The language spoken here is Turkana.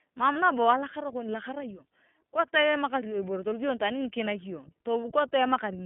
mam nabo alakara kon ilakara iyong kwa ta imakar iyong ibore tolot yong nitwaan ngini kiinak iyong kwa ta emakar